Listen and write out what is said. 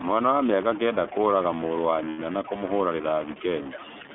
Mwana wa mĩaka Kenda kũraga mũrũ wa nyĩna na kũmũhũra rĩthathĩ Kenya